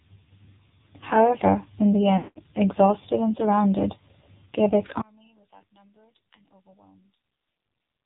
However, in the end, exhausted and surrounded, Gaebaek's army was outnumbered and overwhelmed.